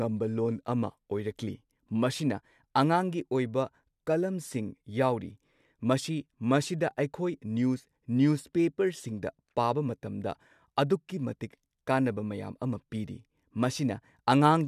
ꯉꯝꯕ ꯂꯣꯟ ꯑꯃ ꯑꯣꯏꯔꯛꯂꯤ ꯃꯁꯤꯅ ꯑꯉꯥꯡꯒꯤ ꯑꯣꯏꯕ ꯀꯂꯝꯁꯤꯡ ꯌꯥꯎꯔꯤ ꯃꯁꯤ ꯃꯁꯤꯗ ꯑꯩꯈꯣꯏ ꯅ꯭ꯌꯨꯁ ꯅ꯭ꯌꯨꯁꯄꯦꯄꯔꯁꯤꯡꯗꯗ ꯄꯥꯕ ꯃꯇꯝꯗ ꯑꯗꯨꯛꯀꯤ ꯃꯇꯤꯛ ꯀꯥꯟꯅꯕ ꯃꯌꯥꯝ ꯑꯃ ꯄꯤꯔꯤ ꯃꯁꯤꯅ ꯑꯉꯥꯡꯗ